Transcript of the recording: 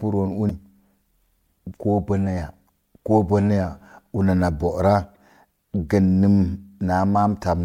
pu roon ko bonaya, ko bonaya, una na bo'ra, gənnəm naa maam tamnəm.